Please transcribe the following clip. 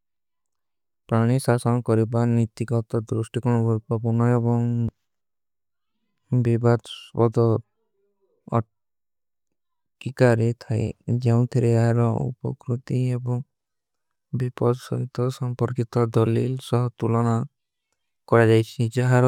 ପ୍ରାଣି ସାଶାନ କରିବା ନିତ୍ତିକ ଅଥା ଦୁରୁଷ୍ଟିକନ ଵର ପପୁନା ଏବଂ। ଵିବାଦ ସ୍ଵଦ ଅତ୍କିକାରେ। ଥାଈ ଜାଉଂ ଥେରେ ଆରା ଉପକୁରତୀ ଏବଂ ଵିବାଦ ସରିଥା ସଂପରକିତା। ଦଲିଲ ସହ ତୁଲନା କରା ଜାଈଶୀ ଜହାରୋ